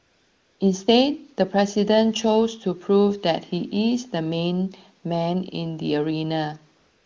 instead the president chose to prove that he is the main man in the arena